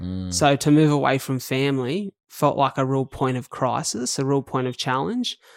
Mm. So to move away from family felt like a real point of crisis, a real point of challenge.